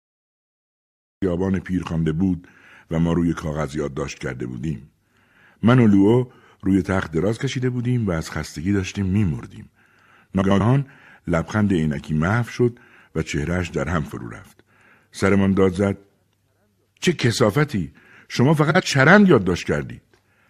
هجده آسیابان پیر خوانده بود و ما روی کاغذ یادداشت کرده بودیم. من و لوو روی تخت دراز کشیده بودیم و از خستگی داشتیم میمردیم. ناگهان لبخند عینکی محو شد و چهرهش در هم فرو رفت. سرمان داد زد چه کسافتی شما فقط چرند یادداشت کردید.